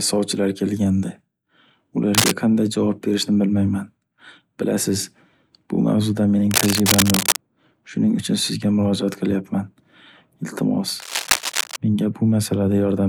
sovchilar kelgandi, ularga qanday javob berishni bilmayman, bilasiz, bu mavzuda mening tajribam yo’q, shuning uchun sizga murojaat qilyapman, iltimos menga bu masalada yordam